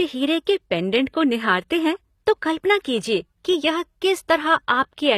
हीरे के पेंडेंट को निहारते हैं, तो कल्पना कीजिए कि यह किस तरह आपके